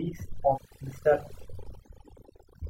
"He is Mr.